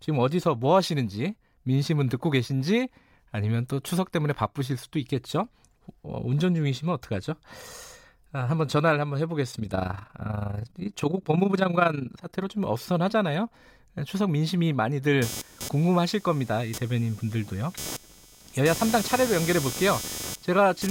지금 어디서 뭐 하시는지 민심은 듣고 계신지 아니면 또 추석 때문에 바쁘실 수도 있겠죠. 어, 운전 중이시면 어떡하죠? 아, 한번 전화를 한번 해보겠습니다. 아, 이 조국 법무부 장관 사태로 좀 어수선하잖아요. 예, 추석 민심이 많이들 궁금하실 겁니다. 이 대변인 분들도요. 여야 3당 차례로 연결해 볼게요. 제가